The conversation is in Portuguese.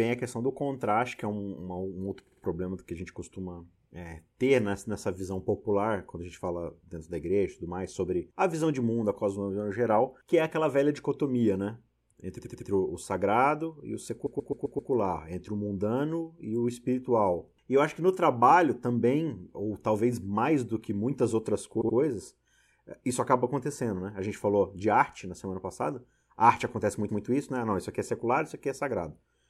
vem a questão do contraste, que é um, um outro problema que a gente costuma é, ter nessa visão popular, quando a gente fala dentro da igreja e tudo mais, sobre a visão de mundo, a cosmovisão geral, que é aquela velha dicotomia, né? Entre o sagrado e o secular, entre o mundano e o espiritual. E eu acho que no trabalho também, ou talvez mais do que muitas outras coisas, isso acaba acontecendo, né? A gente falou de arte na semana passada. A arte acontece muito isso, né? Não, isso aqui é secular, isso aqui é sagrado.